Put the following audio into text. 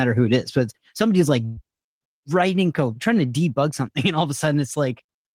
matter who it is, but somebody's like writing code, trying to debug something. And all of a sudden it's like